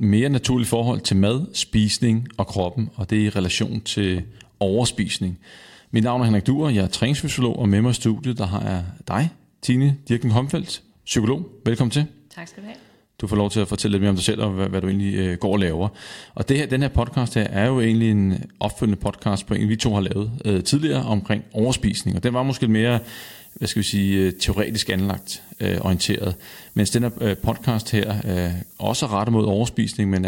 mere naturligt forhold til mad, spisning og kroppen, og det er i relation til overspisning. Mit navn er Henrik Duer, jeg er træningsfysiolog, og med mig i studiet der har jeg dig, Tine Dirken Homfeldt, psykolog. Velkommen til. Tak skal du have du får lov til at fortælle lidt mere om dig selv, og hvad, hvad du egentlig øh, går og laver. Og det her, den her podcast her, er jo egentlig en opfølgende podcast på en, vi to har lavet øh, tidligere omkring overspisning, og den var måske mere hvad skal vi sige, øh, teoretisk anlagt øh, orienteret. Mens den her øh, podcast her øh, også er rettet mod overspisning, men